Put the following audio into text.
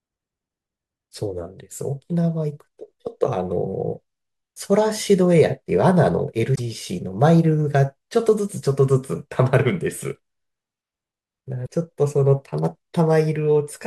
そうなんです。沖縄行くと、ちょっとあの、ソラシドエアっていうアナの LCC のマイルがちょっとずつちょっとずつ溜まるんです。なちょっとそのたまたまいるを使